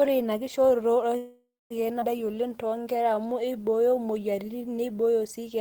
ore inaakishoroto oorkeek sidai oleng too nkera amu eibooyo imweyiaritin neibooyo sii